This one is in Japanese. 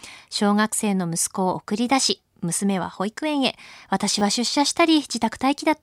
小学生の息子を送り出し、娘は保育園へ。私は出社したり、自宅待機だっ